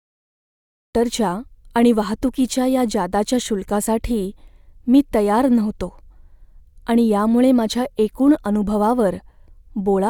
बिलावरील डॉक्टरच्या आणि वाहतूकीच्या या जादाच्या शुल्कासाठी मी तयार नव्हतो आणि यामुळे माझ्या एकूण अनुभवावर बोळा